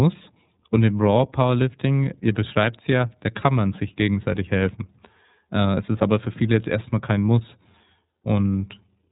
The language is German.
muss. Und im Raw Powerlifting, ihr beschreibt es ja, da kann man sich gegenseitig helfen. Äh, es ist aber für viele jetzt erstmal kein Muss. Und